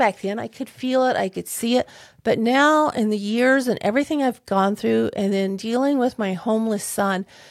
back then i could feel it i could see it but now in the years and everything i've gone through and then dealing with my homeless son